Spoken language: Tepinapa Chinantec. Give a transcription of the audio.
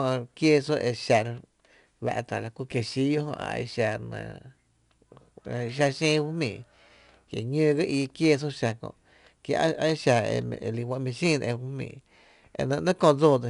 queso e xa e faa’ta la ku quesillo jö a e xa sin ju jmíi, ki ñóó ga ii queso xa kö kí exa e mi xína ju jmíi, e ne néé’ köö dsoo dsí